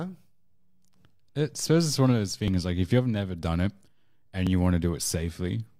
It suppose it's one of those things like if you've never done it and you want to do it safely,